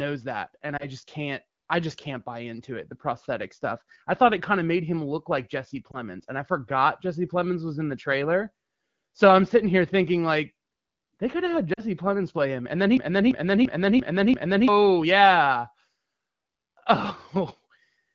knows that and just can't I just can't buy into it, the prosthetic stuff. I thought it kind of made him look like Jesse Plemons and I forgot Jesse Plemons was in the trailer. So I'm sitting here thinking like they could have had Jesse Plemons play him. And then he oh, yeah. Oh.